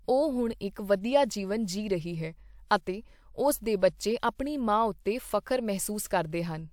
ਉਹ ਹੁਣ ਇਕ ਵਧੀਆ ਜੀਵਨ ਜੀਅ ਰਹੀ ਹੈ ਅਤੇ ਉਸ ਦੇ ਬੱਚੇ ਆਪਣੀ ਮਾਂ ਉੱਤੇ ਫਖਰ ਮਹਿਸੂਸ ਕਰਦੇ ਹਨ।